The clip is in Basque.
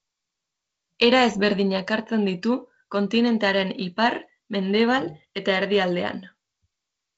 Era ezberdinak hartzen ditu kontinentearen ipar, mendebal eta erdialdean.